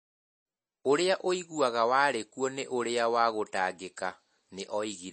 Ũrĩa ũiguaga warĩ kuo nĩ ũrĩa wa gũtangĩka nĩ oigire.